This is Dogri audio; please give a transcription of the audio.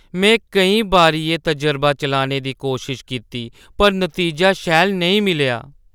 में केईं बारी एह् तजरबा चलाने दी कोशश कीती पर नतीजा शैल नेईं मिलेआ।